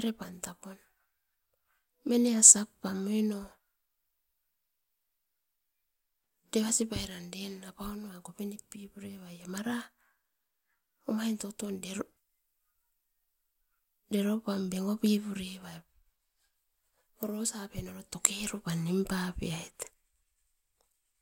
pan tapun. Mine asap pam deva sipai ran eren apaun nuan kopinip pure vaie mara omain toton deko pam bengo pipu revait oros apen oro tuke pam nim pape ait.